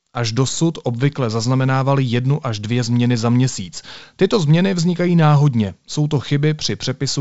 Až dosud obvykle zaznamenávali jednu až dvě změny za měsíc. Tyto změny vznikají náhodně, jsou to chyby při přepisu